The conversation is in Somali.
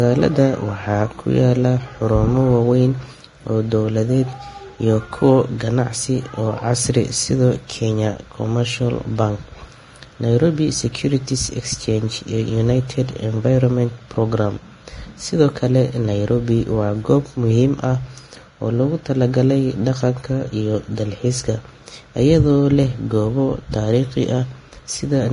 Magaalada waxaa ku yaalla xarumo waaweyn oo dowladeed iyo kuwo ganacsi oo casri ah sida Kenya Commercial Bank, Nairobi Securities Exchange, iyo United Nations Environment Programme. Sidoo kale, Nairobi waa goob muhiim ah oo loogu talagalay dhaqanka iyo dalxiiska, iyadoo leh goobo taariikhi ah sida